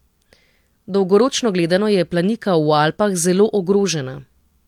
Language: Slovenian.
Dolgoročno gledano je planika v Alpah zelo ogrožena.